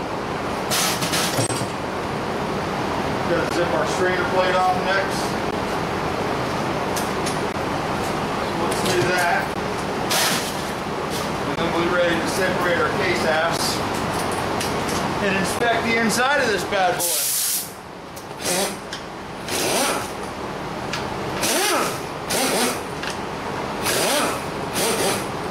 Gonna zip our strainer plate off next. So let's do that. And then we're ready to separate our case halves and inspect the inside of this bad boy.